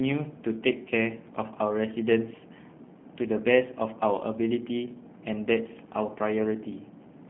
to take care of our residents to the best of our ability and that's our priority